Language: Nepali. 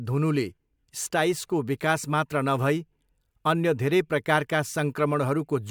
धुनुले स्टाइसको विकास मात्र नभई अन्य धेरै प्रकारका सङ्क्रमणहरूको